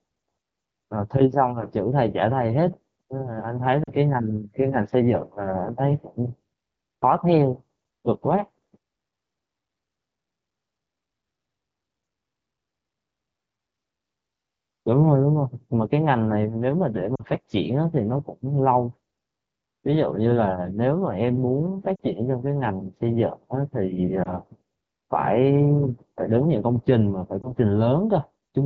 Mà thi xong là chữ thầy trả thầy hết Thế là anh thấy là cái ngành cái ngành xây dựng là anh thấy cũng khó theo cực quá đúng rồi đúng rồi mà cái ngành này nếu mà để mà phát triển á, thì nó cũng lâu ví dụ như là nếu mà em muốn phát triển trong cái ngành xây dựng á, thì ờ, phải phải đến những công trình mà phải trình lớn cơ chung